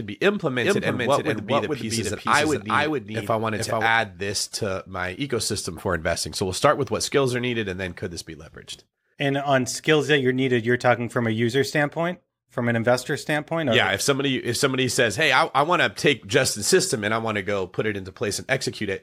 be implemented? And what would be the pieces that I would need if I wanted to add this to my ecosystem for investing? So we'll start with what skills are needed and then could this be leveraged? And on skills that you're needed, you're talking from a user standpoint? from an investor standpoint? yeah, if somebody if somebody says, "Hey, I, I want to take Justin's system and I want to go put it into place and execute it,"